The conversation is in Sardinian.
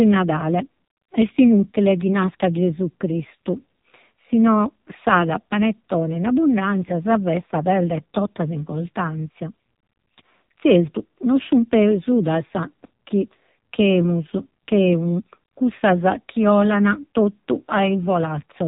Nadale, est inutile chi nascat Gesù Cristu, si no s'at panettone in abbundanzia sa festa perdet tota s'importanzia. Zertu no sun pesudas che cussas chi olan totu a isvolazzos,